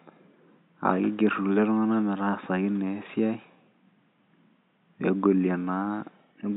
kisho irkulie migeri.,pee egolie na a